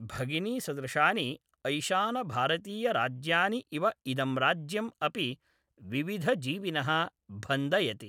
भगिनीसदृशानि ऐशानभारतीयराज्यानि इव इदं राज्यम् अपि विविधजीविनः भन्दयति।